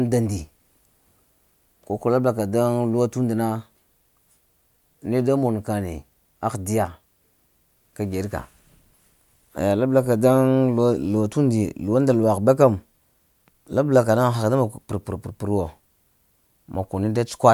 daŋdi, kokuwa labla ka daŋ luwa t'und na, ne da mon ka ne, ahdiya ka geɗ ka, aya labla ka daŋ luwa t'und luwunda luwagh bew kam, labla ka na, ha ka da mog per-pər-pər wo makone da cukwa